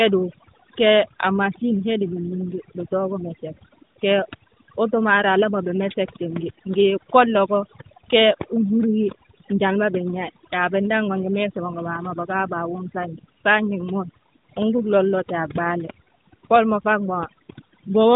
ge du, ge amasín hédi binúmgi bito gi meges, ge uu tti maara hala ma binmegesti gi, ngi golla go ge unhúri gi njali ma binyaayi. Yaa bindaŋ ma ngi meesi mo ngi baa ma, bigaabaa wunŧande. Gŧafñi gmoon, ungi lolote a ɓaale, boli mo faŋ ma; Bogom